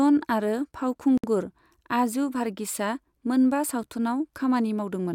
ज'न आरो फावखुंगुर आजू भार्गीसआ मोनबा सावथुनआव खामानि मावदोंमोन।